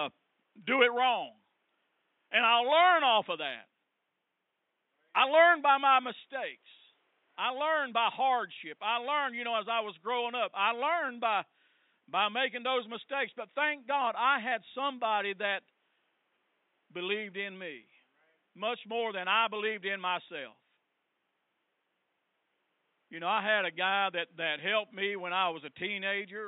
do it wrong. And I'll learn off of that. I learn by my mistakes. I learned by hardship. I learned, you know, as I was growing up, I learned by, by making those mistakes. But thank God I had somebody that believed in me much more than I believed in myself. You know, I had a guy that, that helped me when I was a teenager.